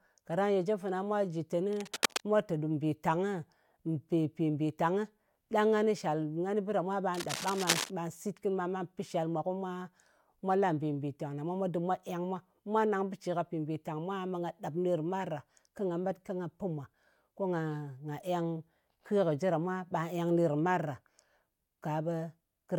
kaɗang ye jep fana mwa jɨ teni mwa tè ɗu mbìtangngɨ, mpì mpì mpì mbìtangnɨ, ɗang ngan kɨ shal, ngan kɨ ɓa mwa ɓa ɗap ɓang ɓa sit kɨnɨ ɓa pɨ shal mwa ɓang ɓe mwa la mbì mbìtang ɗa mwa mwa dɨm mwa eng mwa. Mwa nang bɨ ce ka pì mbìtang mwa, ɓe nga ɗap ɓa bɨ ce nerri mar ɗa ko nga met ko nga pɨ mwa, ko nga eng ke kɨ je ɗa mwa, ɓa eng ner kɨ mar ɗa. Ka ɓe